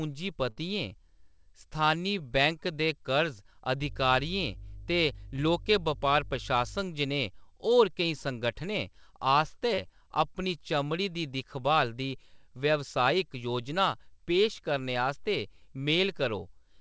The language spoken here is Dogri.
पूंजीपतियें, स्थानी बैंक दे कर्ज अधिकारियें ते लौह्‌‌के बपार प्रशासन जनेह् होर केई संगठनें आस्तै अपनी चमड़ी दी दिक्खभाल दी व्यावसायिक योजना पेश करने आस्तै मेल करो